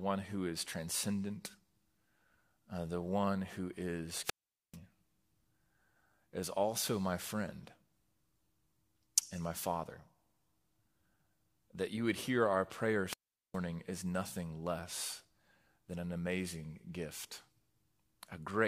one who is transcendent, uh, the one who is is also my friend and my father. That you would hear our prayers morning is nothing less than an amazing gift, a